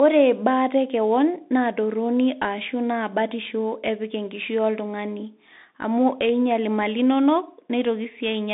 ore baata ekewon naa toroni aashu naa batishu epik enkishui oltung'ani amu einyal imali inonok neitoki sii ainyal